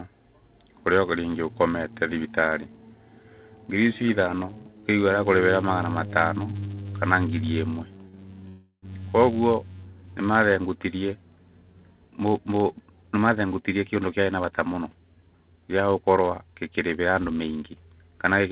kũrĩa ringĩ ũkomete thibitarĩ, ngiri icio ithano mekũkũrĩbĩra magana matano kana ngiri ĩmwe, kogwo nĩmathengutirie nĩ mathengutirie kĩndũ kĩarĩ na bata mũno, gĩagũkorwo gĩkĩrĩbĩra andũ maingĩ, kana